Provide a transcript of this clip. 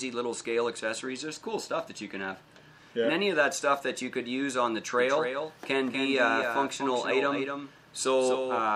little scale accessories. There's cool stuff that you can have. Yeah. And any of that stuff that you could use on the trail can be a functional item. So uh,